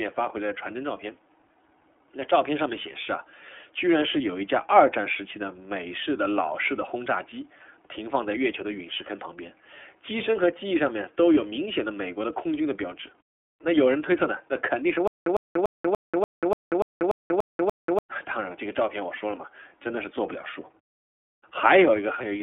面发回来的传真照片，那照片上面显示啊，居然是有一架二战时期的美式的老式的轰炸机停放在月球的陨石坑旁边，机身和机翼上面都有明显的美国的空军的标志。那有人推测呢，那肯定是外当然了，这个照片我说了嘛，真的是做不了数。还有一个很有意